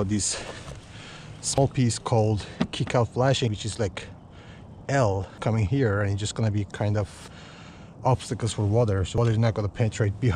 this small piece called kick out flashing which is like L coming here and it's just gonna be kind of obstacles for water so water is not gonna penetrate behind